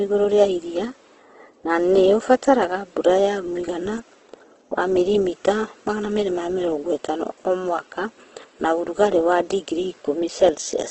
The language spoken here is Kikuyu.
igũrũ rĩa iria na nĩ ĩbataraga mbura ya ũigana wa milimita 250 o mwaka na ũrugarĩ wa digrii 10°C.